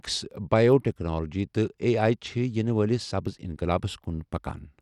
، Biotechnology تہٕ A I چھِ یِنہٕ وٲلس سبز اِنقلابس كٗن پكان ۔